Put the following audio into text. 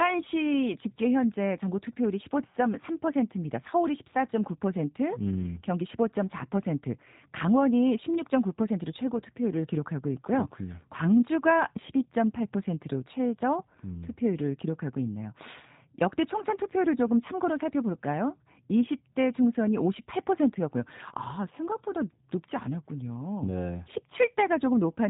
11시 집계 현재 전국 투표율이 15.3%입니다. 서울이 14.9%, 음. 경기 15.4%, 강원이 16.9%로 최고 투표율을 기록하고 있고요. 그렇군요. 광주가 12.8%로 최저 음. 투표율을 기록하고 있네요. 역대 총선 투표율을 조금 참고로 살펴볼까요? 20대 총선이 58%였고요. 아, 생각보다 높지 않았군요. 네. 17대가 조금